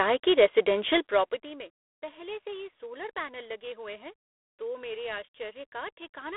की residential property में पहले से ही सोलर पैनल लगे हुए हैं तो मेरे आश्चर्य का ठिकाना